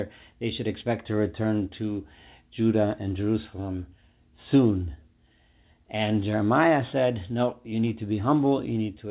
they should expect to return to Judah and Jerusalem soon. And Jeremiah said, No, you need to be humble. You need to